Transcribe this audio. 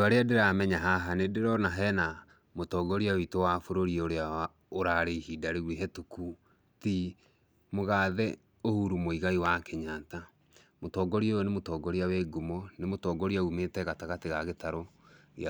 arĩa ndĩramenya haha nĩndĩrona hena mũtongoria witũ wa bũrũri ũrĩa ũrarĩ ihinda rĩu ihetũku ti mũgathe Uhuru Mũigai wa Kenyatta. Mũtongoria ũyũ nĩ mũndũ wĩ ngumo nĩ mũtongoria umĩte gatagatĩ ga gĩtarũ gĩa